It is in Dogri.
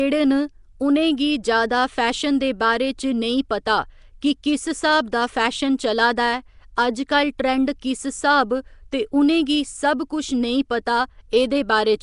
जेह्‌ड़े न उ'नेंगी जादा फैशन दे बारै च ने्ईं पता की किस स्हाब दा फैशन चला दा ऐ अजकल ट्रैंड किस स्हाब ते उ'नेंगी सब कुछ नेईं पता एह्दे बारै